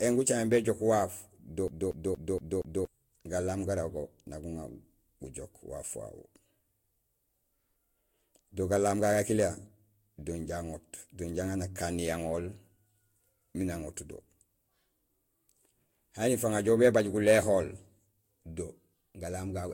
éni gujaméén béjook waaf do galaam gara go nak guŋa gujook waaf wawu do galaam gagu gakiliya do inja aŋoot, do inja aŋar nakaan yaŋool miin aŋoot do. Hani fang ajoow bébaaj guléhool do galaam gagu